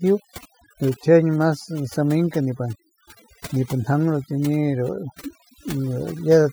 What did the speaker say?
dijiu ru chjijiñ mas sameng ke nip njaung ru chiñi rudat liedatya